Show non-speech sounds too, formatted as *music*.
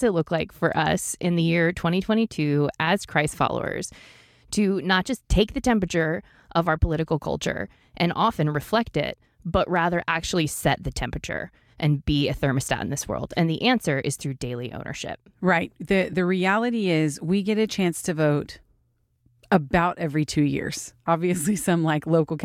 it look like for us in the year 2022 as Christ followers to not just take the temperature of our political culture and often reflect it, but rather actually set the temperature and be a thermostat in this world? And the answer is through daily ownership. Right. The the reality is we get a chance to vote about every two years. Obviously, *laughs* some like local